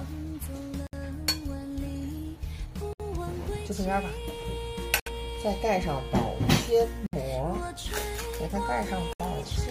就这边吧。再盖上保鲜膜，给它盖上保鲜